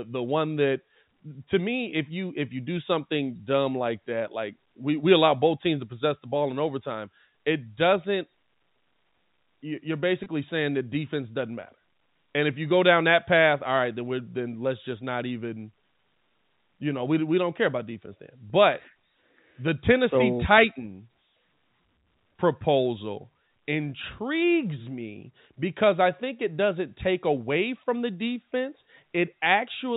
the one that to me, if you if you do something dumb like that, like we, we allow both teams to possess the ball in overtime, it doesn't you're basically saying that defense doesn't matter. And if you go down that path, all right, then we then let's just not even, you know, we we don't care about defense then. But the Tennessee so, Titans proposal intrigues me because I think it doesn't take away from the defense. It actually,